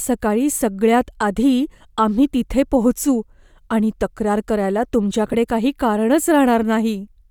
सकाळी सगळ्यात आधी आम्ही तिथे पोहोचू आणि तक्रार करायला तुमच्याकडे काही कारणच राहणार नाही.